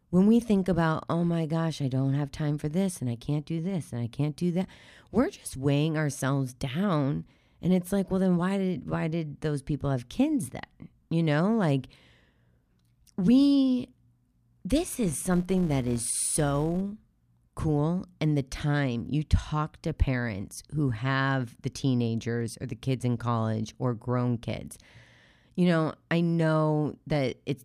when we think about, oh my gosh, I don't have time for this and I can't do this and I can't do that, we're just weighing ourselves down and it's like, well, then why did why did those people have kids then? You know, like we this is something that is so cool and the time you talk to parents who have the teenagers or the kids in college or grown kids. You know, I know that it's